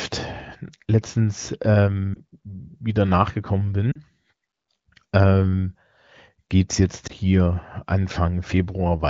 letztens ähm, wieder nachgekommen bin, ähm, geht es jetzt hier Anfang Februar